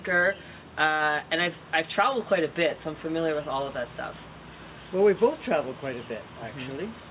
thinker, uh, and I've I've traveled quite a bit, so I'm familiar with all of that stuff. Well, we both traveled quite a bit, mm-hmm. actually.